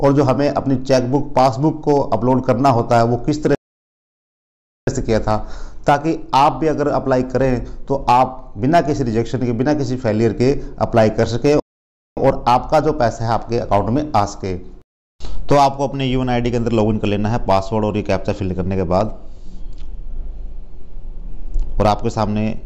और जो हमें अपनी चेकबुक पासबुक को अपलोड करना होता है वो किस तरह से किया था ताकि आप भी अगर अप्लाई करें तो आप बिना किसी रिजेक्शन के बिना किसी फेलियर के अप्लाई कर सकें और आपका जो पैसा है आपके अकाउंट में आ सके तो आपको अपने यू एन के अंदर लॉगिन कर लेना है पासवर्ड और ये कैप्चा फिल करने के बाद और आपके सामने